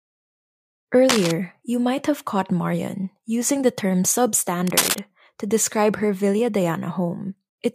Earlier, you might have caught Marian using the term substandard to describe her Villa Diana home. It's